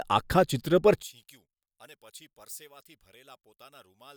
આખા ચિત્ર પર છીંક્યું અને પછી પરસેવાથી ભરેલા પોતાના રૂમાલથી